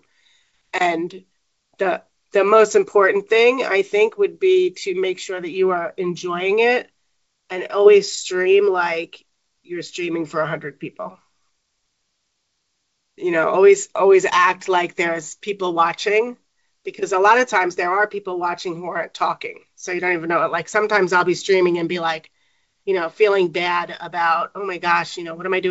and the the most important thing I think would be to make sure that you are enjoying it and always stream like you're streaming for 100 people. you know always always act like there's people watching because a lot of times there are people watching who aren't talking so you don't even know it like sometimes i'll be streaming and be like you know feeling bad about oh my gosh you know what am i